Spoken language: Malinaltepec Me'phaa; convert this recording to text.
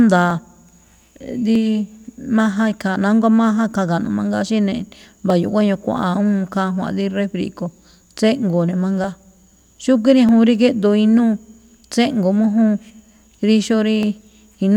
nánda̱a̱ ríí máján ikhaa, nánguá máján khaa ga̱no̱ꞌ mangaa, xí ne mba̱yo̱ꞌ guéño kua̱ꞌa̱n awúun khaa ajwa̱nꞌ rí refri kho̱, tséꞌngo̱o̱ ne̱ mangaa. Xúgíí rí ñajuun rí géꞌdoo inúu, tséꞌngo̱o̱ méjúun rí xóo rí